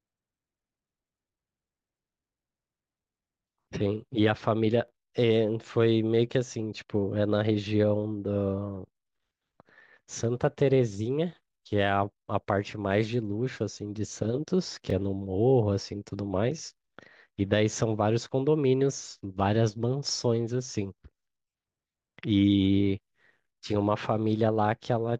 Sim. E a família é, foi meio que assim, tipo, é na região da Santa Terezinha, que é a, a parte mais de luxo assim de Santos, que é no morro assim, tudo mais. E daí são vários condomínios, várias mansões assim. E tinha uma família lá que ela